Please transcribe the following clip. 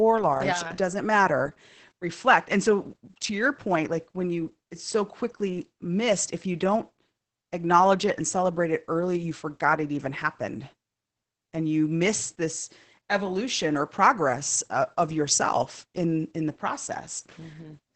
or large, yeah. doesn't matter. Reflect. And so, to your point, like when you, it's so quickly missed, if you don't acknowledge it and celebrate it early, you forgot it even happened. And you miss this evolution or progress uh, of yourself in in the process. Mm-hmm.